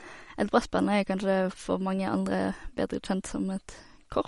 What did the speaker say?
Et brassband er kanskje for mange andre bedre kjent som et